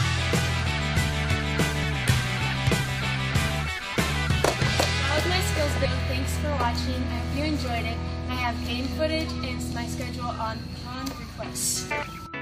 for watching. I hope you enjoyed it. I have game footage and my schedule on on request.